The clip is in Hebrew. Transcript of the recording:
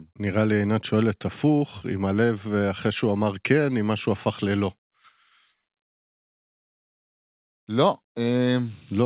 נראה לי עינת שואלת הפוך, עם הלב אה, אחרי שהוא אמר כן, אם משהו הפך ללא. לא. אה, לא,